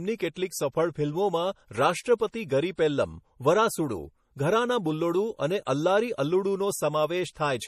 તેમની કેટલીક સફળ ફિલ્મોમાં 'રાષ્ટ્રપતિ ગરી પેલ્લમ', 'વરાસુડુ', 'ઘરાના બુલ્લોડુ' અને 'અલ્લારી અલ્લુડુ'નો સમાવેશ થાય